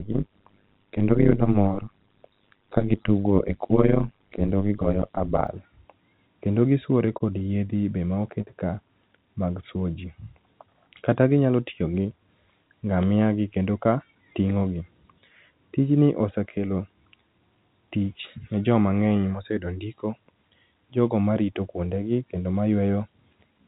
kendo gimor kagitugo ekwoyo kendo gigoyo abal. Kendo gisuore kod yiedhi bende moket ka mag suoyoji. Kata ginyalo tiyo gi ngamia gi kendo ka ting'o gi. Tijni osekelo tich nejo mang'eny moseyudo ndiko jogo marito kuondegi kendo mayueyo